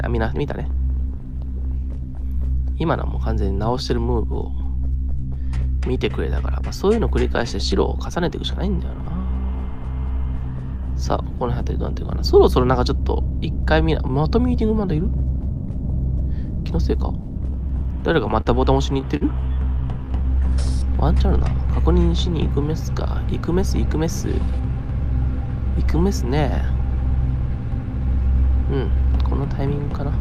ない。みんな見たね。今のはもう完全に直してるムーブを見てくれたから、まあ、そういうのを繰り返して白を重ねていくしかないんだよな。さあ、この辺りどうなってるかな。そろそろなんかちょっと、一回見な、またミーティングまだいる気のせいか誰かまたボタン押しに行ってるワンチャンな。確認しに行くメスか。行くメス、行くメス。行くメスね。うんこのタイミングかな